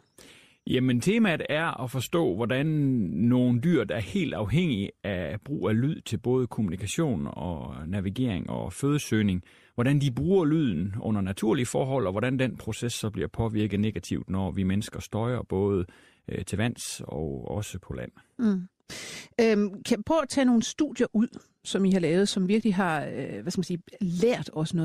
Jamen, temaet er at forstå, hvordan nogle dyr, der er helt afhængige af brug af lyd til både kommunikation og navigering og fødesøgning, hvordan de bruger lyden under naturlige forhold, og hvordan den proces så bliver påvirket negativt, når vi mennesker støjer både øh, til vands og også på land. Mm. Øhm, kan prøve at tage nogle studier ud, som I har lavet, som virkelig har øh, hvad skal man sige, lært os noget